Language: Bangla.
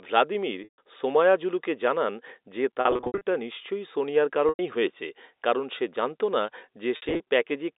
ভ্লাদিমির, সোমায়াজুলুকে জানান যে, তালগোলটা নিশ্চয়ই সোনিয়ার কারণেই হয়েছে। কারণ সে জানত না যে সে প্যাকেজে